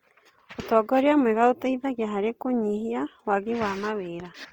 Ũtongoria mwega ũteithagia harĩ kũnyihia wagi wa mawĩra.